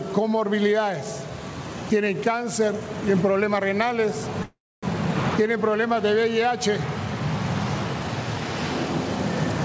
comorbilidades, tienen cáncer, tienen problemas renales, tienen problemas de VIH.